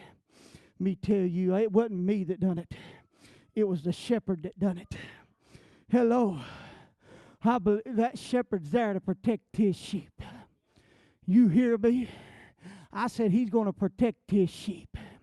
Me tell you, it wasn't me that done it, it was the shepherd that done it. Hello. I believe that shepherd's there to protect his sheep. You hear me? I said he's going to protect his sheep.